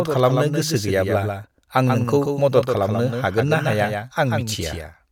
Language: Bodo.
मदद खालामनो गोसो गैयाब्ला, आं नोंखौ मदद खालामनो हागोन ना हाया आं मिथिया!